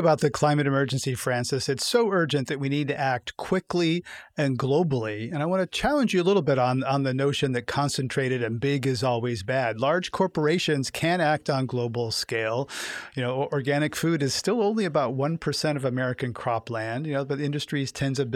about the climate emergency, Frances, it's so urgent that we need to act quickly and globally. And I want to challenge you a little bit on, on the notion that concentrated and big is always bad. Large corporations can act on global scale. You know, organic food is still only about 1% of American cropland, you know, but the industry is tens of